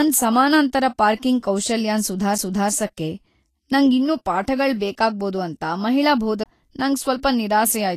ನನ್ ಸಮಾನಾಂತರ ಪಾರ್ಕಿಂಗ್ ಕೌಶಲ್ಯನ್ ಸುಧಾರ್ಸಕೆ ನಂಗ್ ಇನ್ನೂ ಪಾಠಗಳ್ ಬೇಕಾಗ್ಬೋದು ಅಂತ ಮಹಿಳಾ ಬೋಧಕ್ರು ನಂಗ್ ಸ್ವಲ್ಪ ನಿರಾಸೆ ಆಯ್ತು.